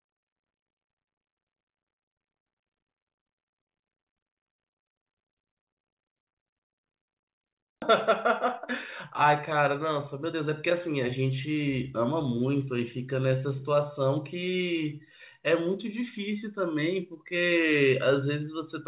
Ai, cara, nossa, meu Deus, é porque assim, a gente ama muito e fica nessa situação que é muito difícil também, porque às vezes você